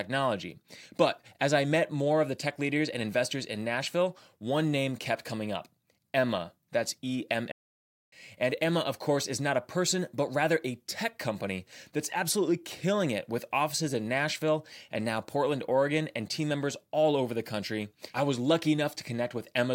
technology. But as I met more of the tech leaders and investors in Nashville, one name kept coming up Emma that's E M And Emma, of course, is not a person, but rather a tech company that's absolutely killing it with offices in Nashville and now Portland, Oregon, and team members all over the country. I was lucky enough to connect with Emma's